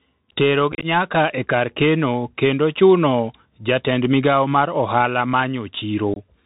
, terogi nyaka e kar keno kendo chuno jayend migawo mar ohala manyo chiro